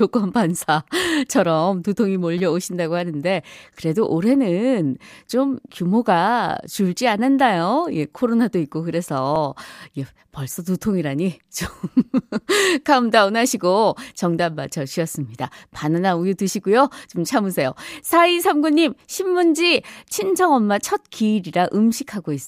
조건 반사처럼 두통이 몰려오신다고 하는데 그래도 올해는 좀 규모가 줄지 않았나요? 예, 코로나도 있고 그래서 예, 벌써 두통이라니 좀카운다운 하시고 정답 맞춰 주셨습니다. 바나나 우유 드시고요. 좀 참으세요. 4239님 신문지 친정 엄마 첫 기일이라 음식하고